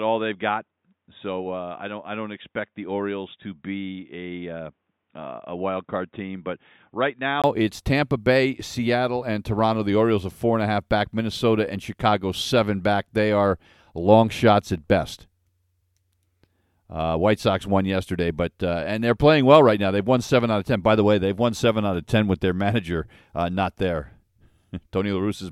all they've got. So uh, I don't, I don't expect the Orioles to be a uh, a wild card team. But right now, it's Tampa Bay, Seattle, and Toronto. The Orioles are four and a half back. Minnesota and Chicago seven back. They are long shots at best. Uh, White Sox won yesterday, but uh, and they're playing well right now. They've won seven out of ten. By the way, they've won seven out of ten with their manager uh, not there. Tony La Russa has